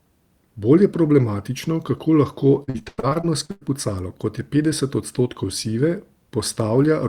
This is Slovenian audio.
Bolj je problematično, kako lahko literarno skrpucalo, kot je Petdeset odstotkov sive, postavlja